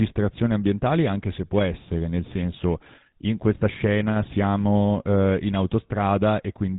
registrazioni ambientali, anche se può essere, nel senso in questa scena siamo eh, in autostrada e quindi